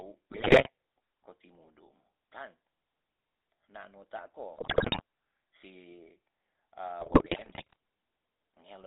pe kotimudu mu tan nano ta ko anu si a wewene nyelot